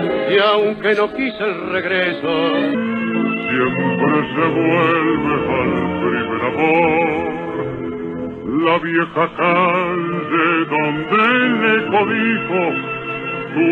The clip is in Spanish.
Y aunque no quise el regreso, siempre se vuelve al primer amor. La vieja calle donde le codijo,